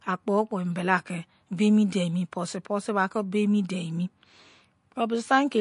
akpo nice mie kpo embelea ki bemie deinnic puwasi puwasi kon a ki ber mie bisi tame ler